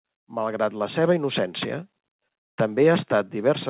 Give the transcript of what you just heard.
Malgrat la seva innocència, també ha estat diverses